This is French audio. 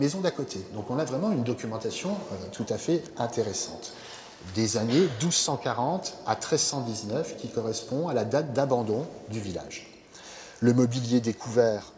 maison d'à côté. Donc on a vraiment une documentation euh, tout à fait intéressante des années 1240 à 1319 qui correspond à la date d'abandon du village. Le mobilier découvert